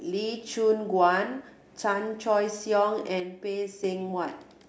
Lee Choon Guan Chan Choy Siong and Phay Seng Whatt